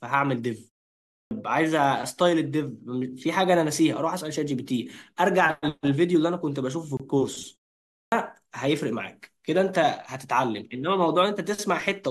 فهعمل ديف طيب عايز استايل الديف في حاجه انا ناسيها اروح اسال شات جي بي تي ارجع للفيديو اللي انا كنت بشوفه في الكورس ده هيفرق معاك كده انت هتتعلم انما موضوع انت تسمع حته